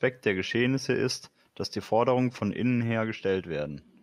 Aspekt der Geschehnisse ist, dass die Forderungen von innen her gestellt werden.